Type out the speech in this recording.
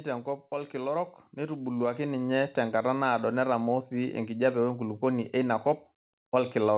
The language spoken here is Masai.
tenkop olkila orok, neitubuluaki ninye tenkata naado netamoo si enkijiape wenkulupuoni einakop olkila